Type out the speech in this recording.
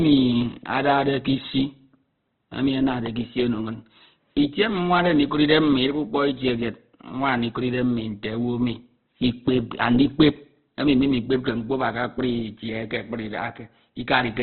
adade ke isi emi anade ke isi ono min. Itie emi nwansae ndikud iden mi wana ndikud idem minte owu emi ikpepte, andikpep emi mimikpepke aba mkpo ke akpri itie ke akpri idaha eke, ikade